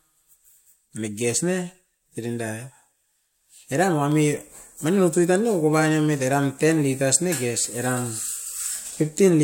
mi ges ne i din da. Eran wami mani nou tui tan ne okop ainemit eran ten liters ne ges eran, fifteen